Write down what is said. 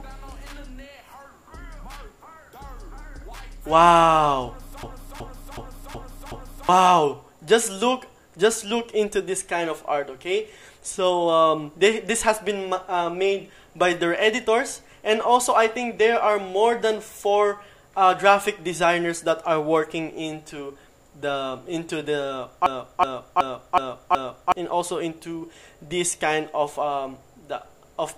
Wow. Wow. Just look just look into this kind of art, okay? So um, they, this has been uh, made by their editors and also I think there are more than four uh, graphic designers that are working into the into the and also into this kind of um, the, of